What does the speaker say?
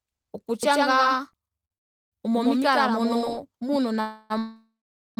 okutya ngaa omomikalo mono muonona